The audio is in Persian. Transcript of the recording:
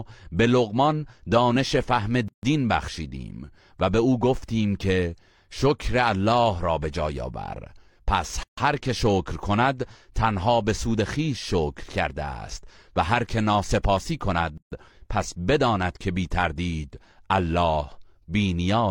به لغمان دانش فهم دین بخشیدیم و به او گفتیم که شکر الله را به جای آور پس هر که شکر کند تنها به سود خیش شکر کرده است و هر که ناسپاسی کند پس بداند که بی تردید الله بی نیاز